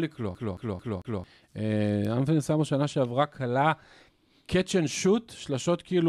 לקלוע. אה, אמפני סמו שנה שעברה כלה קאצ' אנד שוט, שלשות כאילו